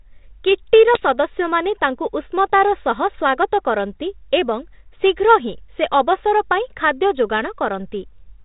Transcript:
କିଟ୍ଟିର ସଦସ୍ୟମାନେ ତାଙ୍କୁ ଉଷ୍ମତାର ସହ ସ୍ୱାଗତ କରନ୍ତି ଏବଂ ଶୀଘ୍ର ହିଁ ସେ ଅବସର ପାଇଁ ଖାଦ୍ୟ ଯୋଗାଣ କରନ୍ତି ।